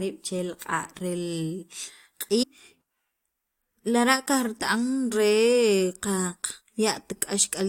riib' che li q'a' rel q'iij lara' kajrita'an re qaqya't k'axk'aliil